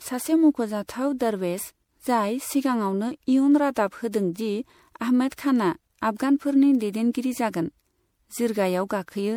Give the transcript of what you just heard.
सासे मुंख'जाथाव दरवेश, जाय सिगाङावनो इयुन रादाब होदों दि आहमद खानआ आफगानफोरनि दैदेनगिरि जागोन, जिरगायाव गाखोयो